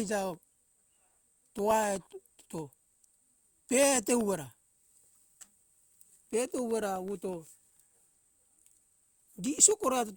eija oh toai toto pete uera pete uera wuwuto gi sokora